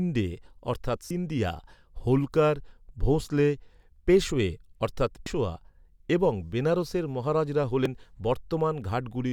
শিণ্ডে অর্থাৎ সিন্ধিয়া, হোলকার, ভোঁসলে, পেশওয়ে অর্থাৎ পেশোয়া এবং বেনারসের মহারাজারা হলেন বর্তমান ঘাটগুলির